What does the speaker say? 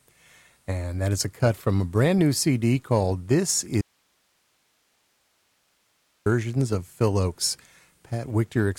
And that is a cut from a brand new CD called This Is Versions of Phil Ochs. Pat Wictor